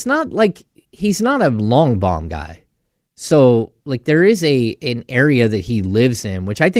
not like he's not a long bomb guy. So like there is a an area that he lives in, which I think